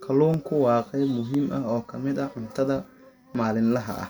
Kalluunku waa qayb muhiim ah oo ka mid ah cuntada maalinlaha ah.